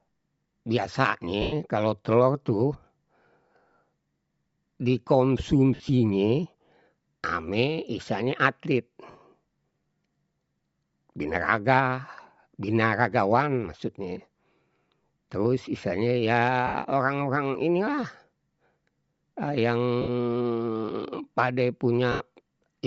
biasanye kalau telor tuh dikonsumsinye ame isalnye atlit, binaraga, binaragawan maksudnye, terus istilahnye ya orang- orang ini lah yang pade punya